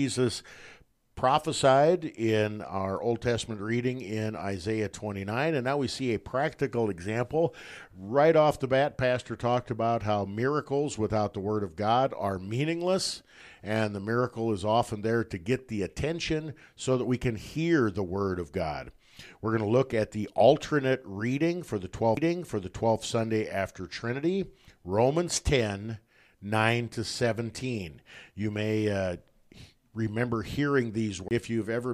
Jesus prophesied in our Old Testament reading in Isaiah 29, and now we see a practical example. Right off the bat, Pastor talked about how miracles without the Word of God are meaningless, and the miracle is often there to get the attention so that we can hear the Word of God. We're going to look at the alternate reading for the 12th Sunday after Trinity, Romans 10. 9 to 17. You may uh, remember hearing these if you've ever